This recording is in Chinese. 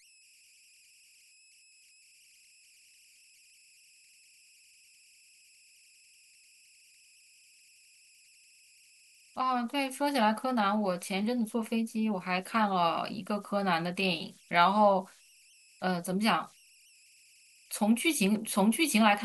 哦，对，说起来柯南，我前一阵子坐飞机，我还看了一个柯南的电影，然后，呃，怎么讲？从剧情从剧情来看，